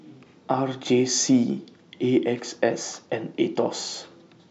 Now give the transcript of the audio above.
R J C A X S and Aetos